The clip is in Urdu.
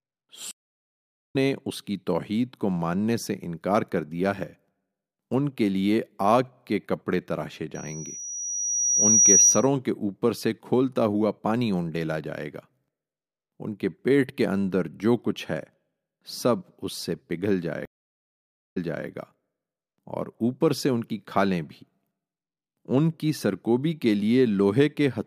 نے اس کی توحید کو ماننے سے انکار کر دیا ہے ان کے لیے آگ کے کپڑے تراشے جائیں گے ان کے سروں کے اوپر سے کھولتا ہوا پانی اونڈیلا جائے گا ان کے پیٹ کے اندر جو کچھ ہے سب اس سے پگھل جائے گا اور اوپر سے ان کی کھالیں بھی ان کی سرکوبی کے لیے لوہے کے